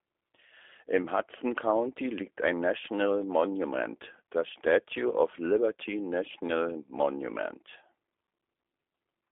Im Hudson County liegt ein National Monument, das Statue of Liberty National Monument.